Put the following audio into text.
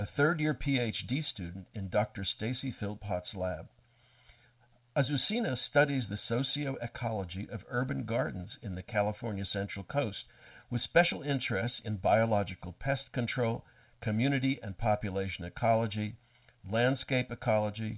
third year PhD student in Dr. Stacy Philpott's lab. Azucena studies the socioecology of urban gardens in the California Central Coast, with special interests in biological pest control, community and population ecology, landscape ecology,